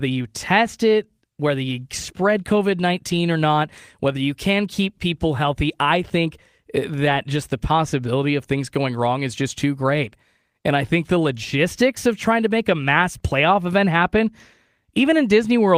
you test it, whether you spread COVID 19 or not, whether you can keep people healthy, I think eh, that just the possibility of things going wrong is just too great. And I think the logistics of trying to make a mass playoff event happen, even in Disney World